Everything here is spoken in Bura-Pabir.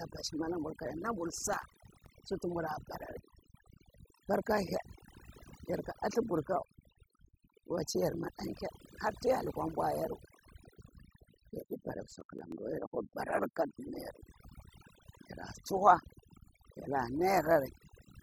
bashin alah nburu kah hyel nanburu sa'a sutu nbura barari. Barka hyel. Yar ƙu hathla burka, waci yar madan kyar harti yar lukwa nburaru, yadi barasu aƙulah ndawa yakwa barari kah duna yaru. Yara tsuhuwa hyel a nayari